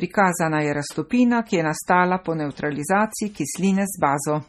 Prikazana je raztopina, ki je nastala po nevtralizaciji kisline z bazo.